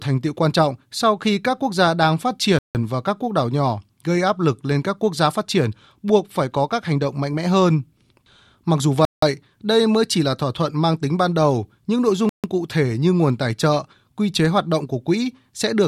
thành tiệu quan trọng sau khi các quốc gia đang phát triển và các quốc đảo nhỏ gây áp lực lên các quốc gia phát triển buộc phải có các hành động mạnh mẽ hơn. Mặc dù vậy, đây mới chỉ là thỏa thuận mang tính ban đầu, những nội dung cụ thể như nguồn tài trợ, quy chế hoạt động của quỹ sẽ được